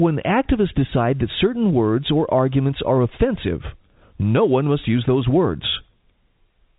when activists decide that certain words or arguments are offensive, no one must use those words.